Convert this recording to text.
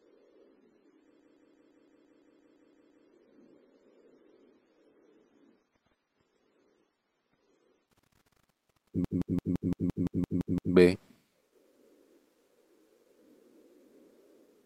Ve,